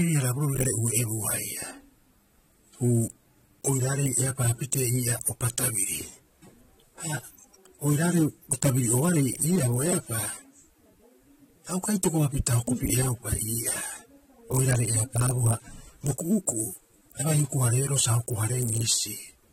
riirii- haraaboroo roirare ue'ebuu haia uu oiraarei eapaapitee ii'aa opa tabiri. Ha oiraarei bo tabiri'ooarei ii'aa boeapaa, a uka itokopapita hokopi'eaupa ii'aa oiraarei eapaabuu, ha bo ku'uku'u a bai huku- hareeroo sa hokohareeu iisii